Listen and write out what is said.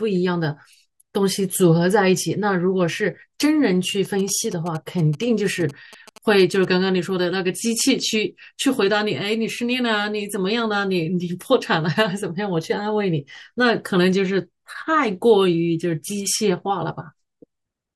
一样的东西组合在一起。那如果是真人去分析的话，肯定就是会就是刚刚你说的那个机器去去回答你，哎，你失恋了啊你怎么样了啊你你破产了呀，怎么样？我去安慰你，那可能就是太过于就是机械化了吧，